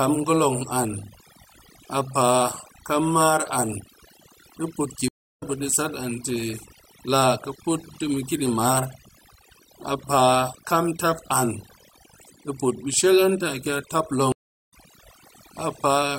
Kam ngolon an, a paakam mar an, di put ki ɓe di sat an tɨ, laa, khi put ti mu ki di mar. A paa kam tap an, di put be shel an te, a ki a tap long, a paadi